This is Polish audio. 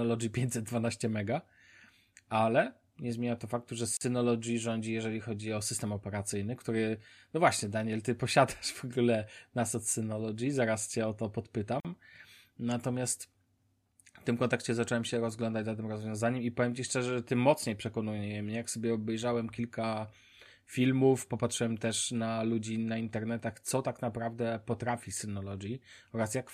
512 MB, ale nie zmienia to faktu, że Synology rządzi, jeżeli chodzi o system operacyjny, który, no właśnie, Daniel, ty posiadasz w ogóle nas od Synology, zaraz cię o to podpytam. Natomiast w tym kontekście zacząłem się rozglądać za tym rozwiązaniem i powiem Ci szczerze, że tym mocniej przekonuje mnie. Jak sobie obejrzałem kilka filmów, popatrzyłem też na ludzi na internetach, co tak naprawdę potrafi Synology oraz jak